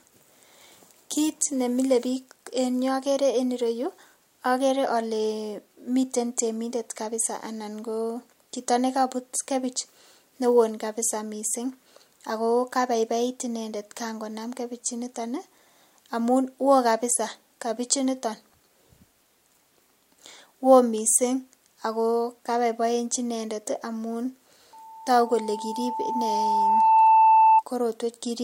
Kit ne mile biik ne ogere en ireyu ogere ole miten temindet kapisa anan ko chito ne kobut kebich ne won kapisa mising, ago kabaibait inendet kangonam kebich initon amun wo kapisa kebich initon, woo mising ago ko boiboenchi inendet amun togu kole kirip